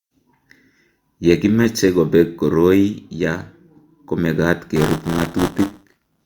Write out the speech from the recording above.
ye kimeche kobek koroi ya ko mekat kerub ng'atutik